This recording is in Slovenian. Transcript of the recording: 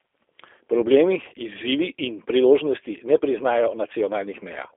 Problemi, izzivi in priložnosti ne priznajo nacionalnih meja.